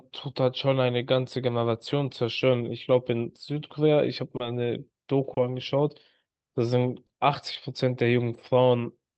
tut halt schon eine ganze Generation zerstören. Ich glaube, in Südkorea, ich habe mal eine Doku angeschaut, da sind 80 Prozent der jungen Frauen